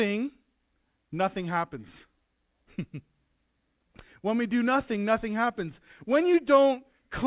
nothing happens. when we do nothing, nothing happens. When you don't